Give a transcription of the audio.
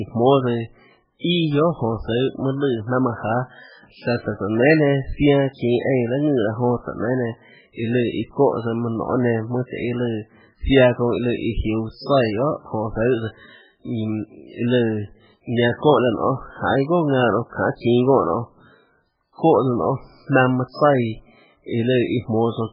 jmónâ tsøã ià guiohà jonå zøê mønâ lùã jmaønâ manã jáâ laã tùhå tùhå táå nénâ nenã zianã çinå eínã laâ ðùnã láhå jonã táhå nénâ nenã iã lùã iã çóhã tsøã manã nonê nenã mønâ tøhê lùã ziaã çounã iã lùã iã jiuå tsaíã guiohà jonã zøê tsøã ñinã iã lùã ñanã çónhã laã nonê jainê iâ goà ðanã çinå gonè nonê çóhã tsøã nonê jmaønã manã tsaíã iã lùã jmonå tsouã